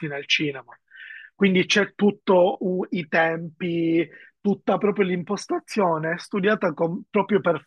nel cinema. Quindi c'è tutto u- i tempi, tutta proprio l'impostazione è studiata com- proprio per